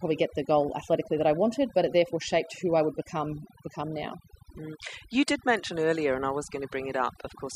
probably get the goal athletically that I wanted, but it therefore shaped who I would become become now. Mm. You did mention earlier, and I was going to bring it up. Of course,